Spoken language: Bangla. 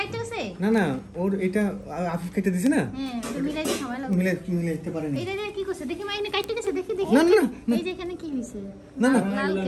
গেছে না না ওর এটা আফিফ দিছে না হ্যাঁ সময় মিলাই কি মিলাইতে পারে না কি করছে দেখি মাইনে কাটতে গেছে দেখি দেখি না না এই যে এখানে কি হইছে না না লাল